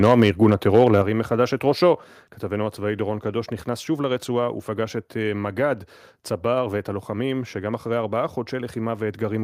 מארגון הטרור להרים מחדש את ראשו. כתבנו הצבאי דורון קדוש נכנס שוב לרצועה ופגש את אה, מג"ד, צבר ואת הלוחמים שגם אחרי ארבעה חודשי לחימה ואתגרים